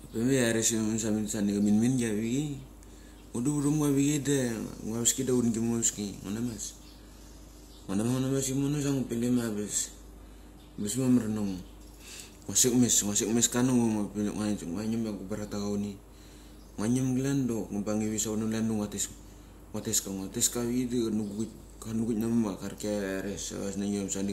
Pe ma kia rares irom samit snania min mingi avichei. Ngo du vuram avichei da nga vaski da haungi met nga vaski nga namas. Nguanamas nguanamas imono da ngu pilim ia angabas abas mamar na ngo. Ngua sekmes, klan sekmes klanda ngua ngim ia gubarata kavunei. Ngua ngim klan dok ngubang ivono klan da ngua tes ka ngua tes ka avichei da kanu guik namek ma karki kiarares ava snieng irom snani